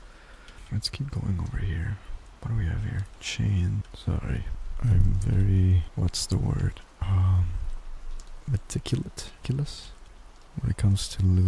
Let's keep going over here. What do we have here? Chain. Sorry, I'm very. What's the word? Um, meticulous when it comes to